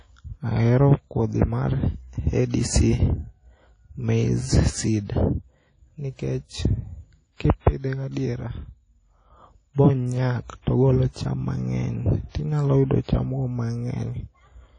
Ahero kodhi mar ADC Maize Seed nikech kipidhe gadiera bonyak togolo cham mang'eny. Tinyalo yudo chamgo mang'eny